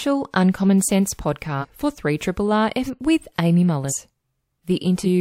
Uncommon Sense podcast for 3RRR FM with Amy Mullins. The interview